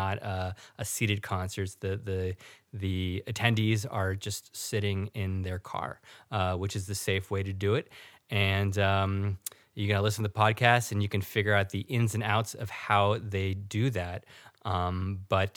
not a seated concert. The the the attendees are just sitting in their car, uh, which is the safe way to do it, and. Um, you got to listen to the podcast and you can figure out the ins and outs of how they do that. Um, but